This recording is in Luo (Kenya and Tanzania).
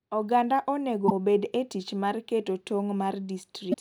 Oganda onego obed e tich mar keto tong' mar distrikt.